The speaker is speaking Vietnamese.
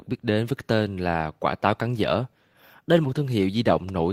biết đến với tên là quả táo cắn dở. Đây là một thương hiệu di động nổi